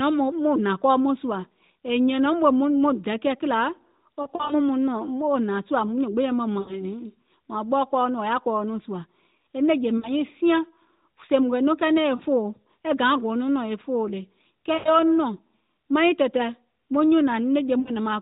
muŋ hnȧŋ kɔɔ mɔ̀ɛ̀ sùȧ, è nyɛ̀nɛ̀um wèè muŋ dɛkɛ̀ kìlȧ, kɔɔ mɔɔ̀ŋ hnȧŋ sùȧ nyùùŋ gbiŋ yɛmɛ̀ùm wȧȧŋ ɓɔɔ̀ ɓɔɔ̀ wò yaȧ kɔɔuŋ nɔɔ̀ŋ sùȧ, e nɛ̀ŋjè nyiìŋ siaŋ, sèèùm goiŋ nɔŋ kɛɛnɛ̀ŋ e fòo, gȧaŋ goo nɔŋ nɔ̀ŋ e fòo le, kɛɛ yoo nɔ̀ŋ, maŋ nyiìŋ tɛ̀tɛ̀ muŋ nyùnȧŋ nɛ̀ŋje nɔ̀ŋ mȧȧŋ